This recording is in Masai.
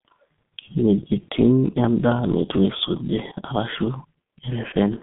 Wuejikitin endaa neitu eisuji arashu kerereni.